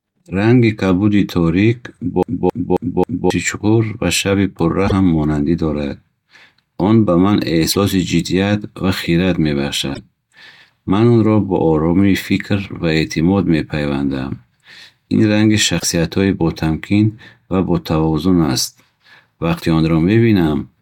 Ранги кабуди торик бо чуқур ва шаби пурраҳм монандӣ дорад. Он ба ман эҳсоси ҷиддият ва хирад мебахшад. Ман онро бо оромии фикр ва эътимод мепайвандам. Ин ранги шахсиятҳои ботамкин ва ботавозун аст. Вақте онро мебинам,